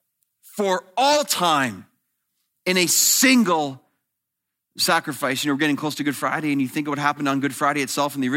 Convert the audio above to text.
for all time in a single sacrifice. You know, we're getting close to Good Friday, and you think of what happened on Good Friday itself in the